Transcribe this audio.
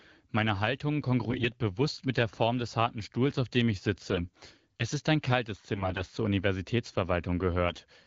Meine Haltung kongruiert bewusst mit der Form des harten Stuhls, auf dem ich sitze. Es ist ein kaltes Zimmer, das zur Universitätsverwaltung gehört.